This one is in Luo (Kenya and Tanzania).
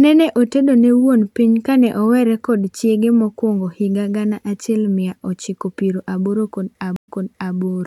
Nene otedone wuon piny kane oweere kod chiege mokwongo higa gana achiel mia ochiko piero boro kod aboro.